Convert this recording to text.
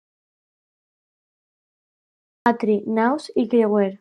atri, naus i creuer.